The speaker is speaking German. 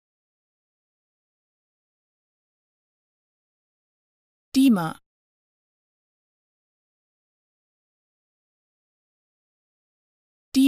Dima.